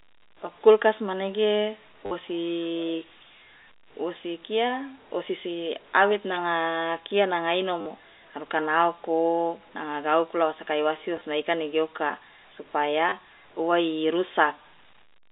okulkas manege wosi wosi kia wosi awet nanga inomo maruka naoko nanga gauku la wakai wasi wosnoa ika nege oka supaya uwa irusak.